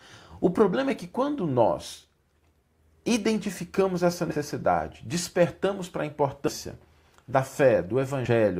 O problema é que quando nós identificamos essa necessidade, despertamos para a importância da fé, do evangelho